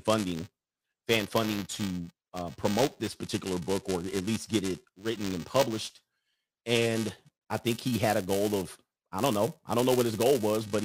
funding, fan funding to uh, promote this particular book or at least get it written and published. And I think he had a goal of I don't know. I don't know what his goal was, but